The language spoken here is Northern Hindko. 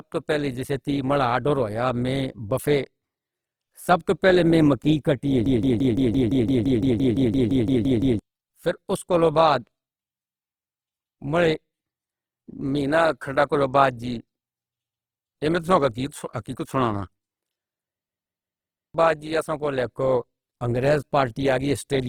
تو پہلے جیسی تھی ملاد، رويا میں بفے، سب تو پہلے میں مکھی کٹی ہے پھر اس کو لو باد۔ کو سنانا، کولوبا جی، ایسا کولے کو انگریز پارٹی آ گئی۔ سٹے